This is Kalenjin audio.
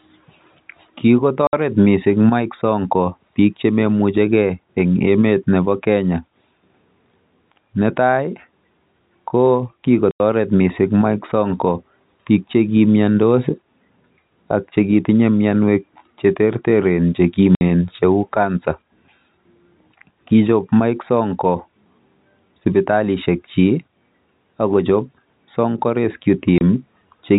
Kikotoret mising bik chemaimuchigei Mike Sonko Emet nebo Kenya. Netai ko kikotoret mising Mike Sonko biik chekimiandos Ak bik chekitinye mianwek cheterteren cheu CANCER. Kichop Mike Sonko sipitalishekyi akoal